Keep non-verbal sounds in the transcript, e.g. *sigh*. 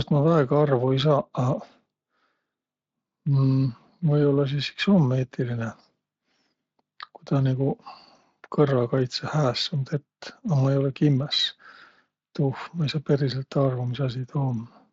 ma väega arvo ei saaq, a *hesitation* või-ollaq sis iks um eetiline, ku tä nigu kõrrakaitsõ hääs um tett, ma olõ-õi kimmäs, ma ei saaq periselt arvo, misasi tuu um.